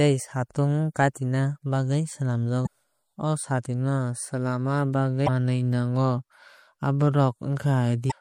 tai satung katinai bagwi swlamjago. O sati no swlamna bagwi manwi nango abo rok ongkha